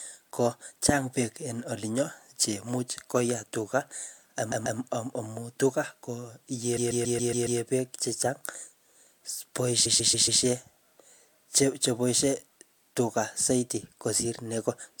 kochang beek en olinyo cheimuch koyee tuga, amu tuga koyee beek chechang. Boisie chep-cheboisie tuga zaidi kosir nego.